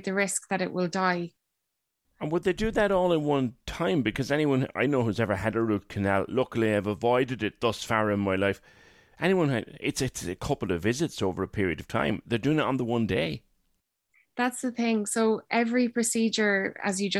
the risk that it will die. And would they do that all in one time? Because anyone I know who's ever had a root canal, luckily I've avoided it thus far in my life. Anyone, had, it's it's a couple of visits over a period of time. They're doing it on the one day. That's the thing. So every procedure, as you